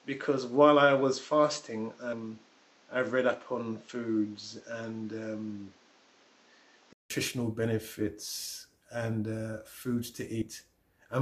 because while I was fasting, um, I've read up on foods and um, the nutritional benefits and uh, foods to eat. I'm